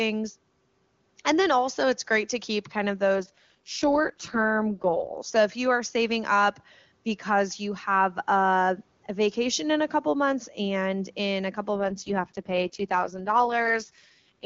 savings. And then also, it's great to keep kind of those short term goals. So if you are saving up because you have a a vacation in a couple months and in a couple months you have to pay $2000